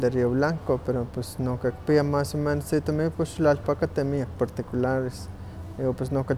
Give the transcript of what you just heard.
de río blanco pero pues nokatki tikpia mas o menos itomin, onka xolalpa kateh miak particulares, iwan nokachi